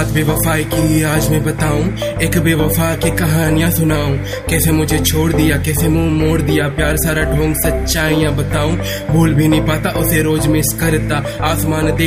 बेवफाई की आज मैं बताऊं एक बेवफा की कहानियां सुनाऊं कैसे मुझे छोड़ दिया कैसे मुंह मोड़ दिया प्यार सारा ढोंग सच्चाइयां बताऊं भूल भी नहीं पाता उसे रोज मिस करता आसमान देख